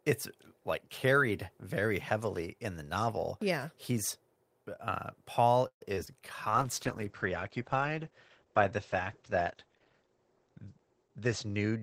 it's like carried very heavily in the novel. Yeah. He's uh, Paul is constantly preoccupied by the fact that this new